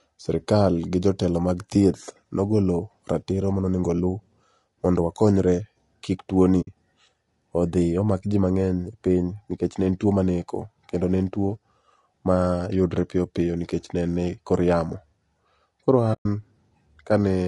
sirkal gi jotelo mag thieth nogolo ratiro mane onego oluu mondo wakonyre kik tuoni odhi omak jii mangeny e piny nikech ne en tuo maneko kendo ne en tuo mayudre mapiyo piyo nikech ne en e kor yamo. Koro kane